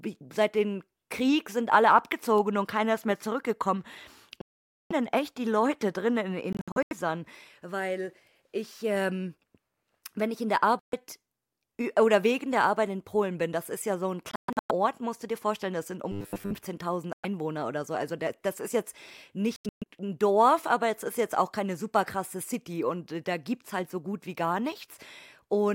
seit dem Krieg sind alle abgezogen und keiner ist mehr zurückgekommen. Und wohnen echt die Leute drin in, in Häusern, weil ich, ähm, wenn ich in der Arbeit oder wegen der Arbeit in Polen bin. Das ist ja so ein kleiner Ort, musst du dir vorstellen. Das sind ungefähr 15.000 Einwohner oder so. Also das ist jetzt nicht ein Dorf, aber es ist jetzt auch keine super krasse City und äh, da gibt es halt so gut wie gar nichts.